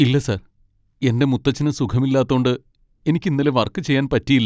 ഇല്ല സാർ, എന്റെ മുത്തച്ഛന് സുഖമില്ലാത്തോണ്ട് എനിക്ക് ഇന്നലെ വർക്ക് ചെയ്യാൻ പറ്റിയില്ല